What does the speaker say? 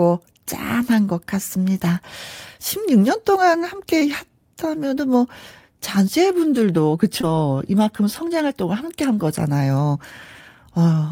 짠한 것 같습니다. 16년 동안 함께 그렇다면은 뭐 자제분들도 그쵸 이만큼 성장 활동을 함께 한 거잖아요. 어,